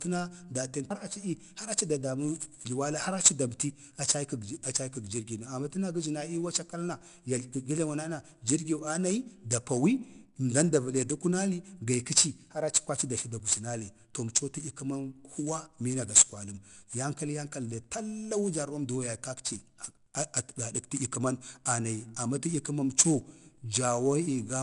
tana datən jlamə karatou, amma təna datan har aci da damə jluwali har aci damti acaykək acaykag jirginəm amma təna gə jənai ii wacakal na ya gə jlawunai na jirgiw anayi da pawi, əmdan davəla kə kunali gee kə ci har aci kwaci da tli dagwzənali, to əmco tədyə kəman huwa mina gaskwalam. yankal yankal de talla wujarramdo yay kakci gadak tədyəkəmamco jawoo ii